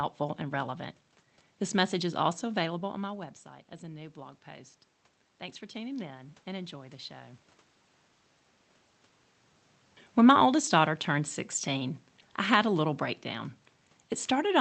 helpful and relevant. This message is also available on my website as a new blog post. Thanks for tuning in and enjoy the show. When my oldest daughter turned 16, I had a little breakdown. It started